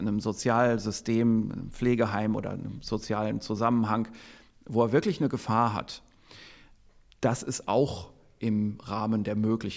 in einem Sozialsystem, einem Pflegeheim oder einem sozialen Zusammenhang wo er wirklich eine Gefahr hat, das ist auch im Rahmen der Möglichkeit